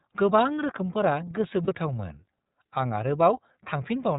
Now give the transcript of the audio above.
गोबां रोखोमफोरा गोसोबोथावमोन। आं आरोबाव थांफिनबावनांगोन।